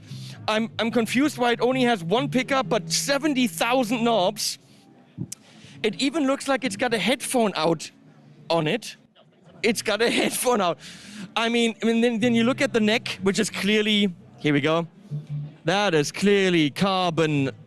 I'm, I'm confused why it only has one pickup, but 70,000 knobs. It even looks like it's got a headphone out on it it's got a headphone out. now. I mean, I mean then, then you look at the neck, which is clearly, here we go. That is clearly carbon